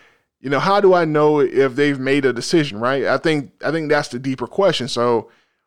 you know, how do I know if they've made a decision, right? I think I think that's the deeper question. So